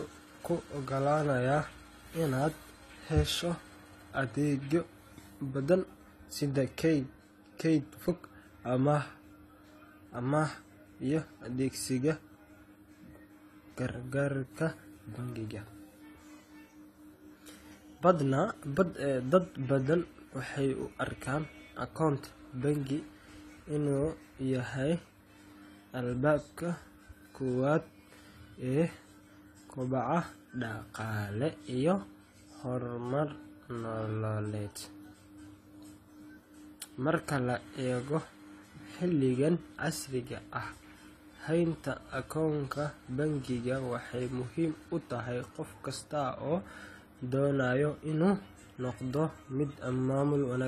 kuu oggolaanayaa inaad hesho adeegyo badan sida keyd fog, amaah, iyo adeegsiga kaararka bangiga. Dad badan waxay u arkaan akoont bangi inuu yahay albaabka koowaad ee koboca dhaqaale iyo horumar nololeed. Marka la eego xilligan casriga ah, haynta akoont bangi waxay muhiim u tahay qof kasta oo doonaya inuu noqdo mid maamul